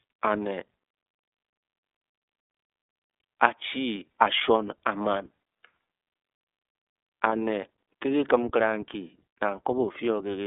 ane achi asion anem leke kwara nah pobo ot few le